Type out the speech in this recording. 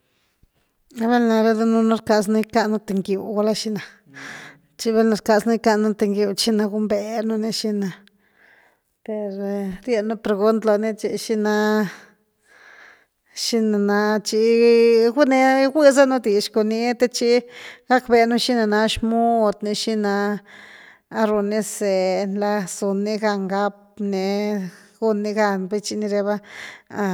¿Abal nare danunu’ rcaznu gycanu ty ngiu guula shi na? chi val na’a caznu gycanu th ngiuu shina gunbenuni shina per rienu pregunt lo ni chi shina shinaana- chi- gune- gwzanu dish cun ni th chi gakvenu shinana shmudni, shina runi zeenyla asuny gaan gapny, gunygan, te chi’ni reva